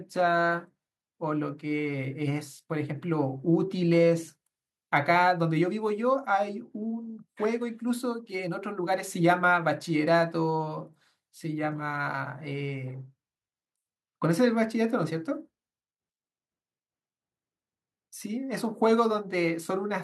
cancha o lo que es, por ejemplo, útiles. Acá donde yo vivo yo hay un juego incluso que en otros lugares se llama bachillerato, se llama... Eh, ¿conoces el bachillerato, no es cierto? Sí, es un juego donde son unas